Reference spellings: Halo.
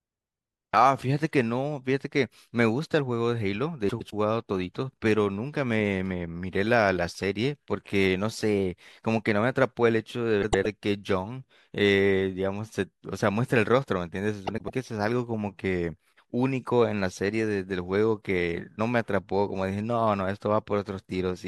Ah, fíjate que no, fíjate que me gusta el juego de Halo, de hecho he jugado toditos, pero nunca me, me miré la, la serie porque no sé, como que no me atrapó el hecho de ver de que John, eh, digamos, se- o sea, muestra el rostro, ¿me entiendes? Se supone que eso es algo como que único en la serie de- del juego que no me atrapó, como dije, no, no, esto va por otros tiros